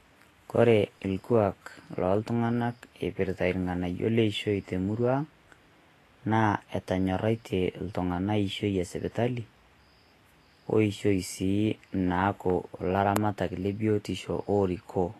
Kore lkuak loo ltung'anak eipirta ilng'anayio le ishoi te murrua ang naa atonyorratie ltung'ana ishoi e sipitali, o ishoi sii naaku laaramatak le biotisho orikoo.